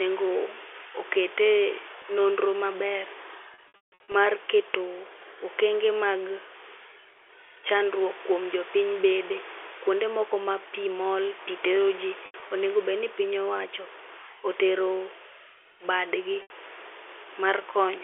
onego okete nonro maber mar keto okenge mag chandruok kuom jo piny be. Kuonde moko ma pi mol, pi tero ji onego bed ni piny owacho otero badgi mar konyo.